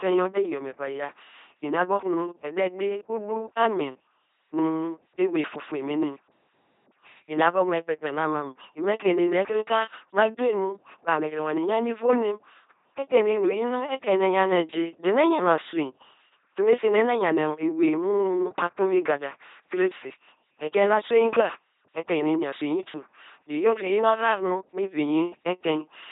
tuwen ude iyor me va yia, eni abo okunu ede di udu amin nu ewey fufu emenem, eni abo abo okunu me kpekpen na mam mu imo- ekein ekuru ta aduwe nu baw me kuru yan ivon nem, ekein neni oyin ekein nu eyan eji dor, eni eyan asuwen utom esi nu eni eyan ewey mu atum mu igada krese woke nu asuwen ka ekein neni itul dor iyor kre iyin ahrar nu mi venye ekein